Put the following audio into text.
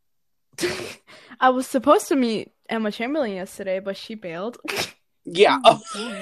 I was supposed to meet Emma Chamberlain yesterday, but she bailed. yeah. Oh.